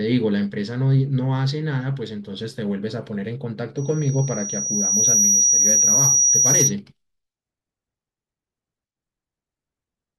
digo, la empresa no, di- no hace nada, pues entonces te vuelves a poner en contacto conmigo para que acudamos al Ministerio de Trabajo. ¿Te parece?